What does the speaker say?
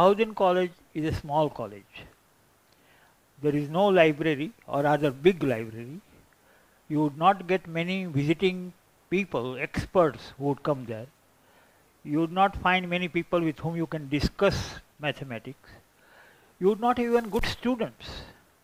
Bahauddin College is a small college. There is no library, or rather big library. You would not get many visiting people, experts who would come there. You would not find many people with whom you can discuss mathematics, you are not even good students.